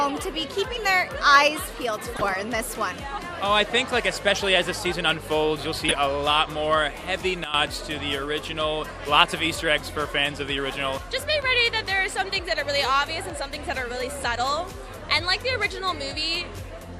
to be keeping their eyes peeled for in this one? Oh, I think like especially as the season unfolds, you'll see a lot more heavy nods to the original, lots of Easter eggs for fans of the original. Just be ready that there are some things that are really obvious and some things that are really subtle. And like the original movie,